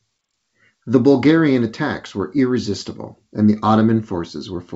The Bulgarian attacks were irresistible and the Ottoman forces were